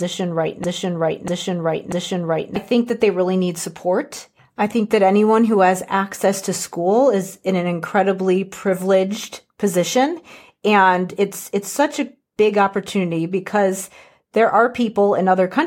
position think that they really need support. I think that anyone who has access to school is in an incredibly privileged position. And it's, it's such a big opportunity because there are people in other